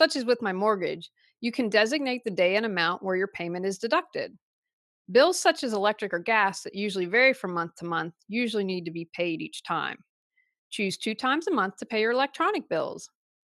such as with my mortgage, you can designate the day and amount where your payment is deducted. Bills such as electric or gas that usually vary from month to month usually need to be paid each time. Choose two times a month to pay your electronic bills.